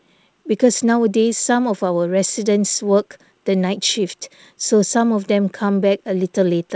because nowadays some of our residents work the night shift so some of them come back a little later